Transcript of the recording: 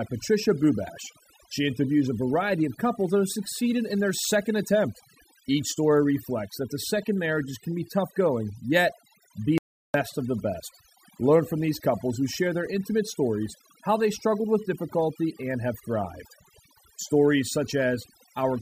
Patricia Bubash. She interviews a variety of couples that have succeeded in their second attempt. Each story reflects that the second marriages can be tough going, yet be best of the best. Learn from these couples who share their intimate stories, how they struggled with difficulty and have thrived. Stories such as our